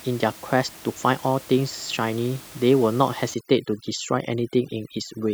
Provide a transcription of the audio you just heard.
in their quest to find all things shiny they will not hesitate to destroy anything in its way